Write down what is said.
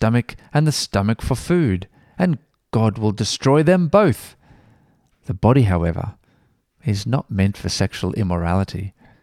stomach and the stomach for food, and God will destroy them both. The body, however, is not meant for sexual immorality,